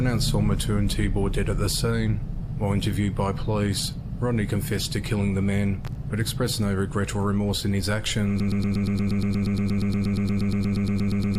pronounced Sormatur and Tibor dead at the scene, while interviewed by police, Rodney confessed to killing the men, but expressed no regret or remorse in his actions provoked